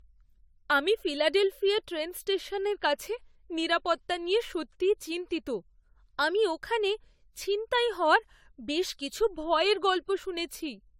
আমি Philadelphia train স্টেশনের কাছে নিরাপত্তা নিয়ে সত্যিই চিন্তিত; আমি ওখানে ছিনতাই হওয়ার বেশ কিছু ভয়ের গল্প শুনেছি।